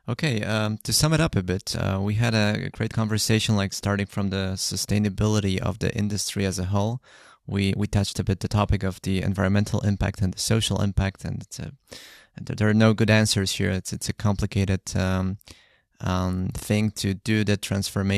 Okay, um, to sum it up a bit, uh, we had a great conversation, like starting from the sustainability of the industry as a whole. We we touched a bit the topic of the environmental impact and the social impact, and a, there are no good answers here. It's it's a complicated um, um, thing to do the transformation